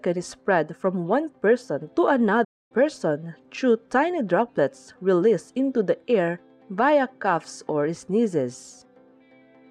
can spread from one person to another person through tiny droplets released into the air via coughs or sneezes.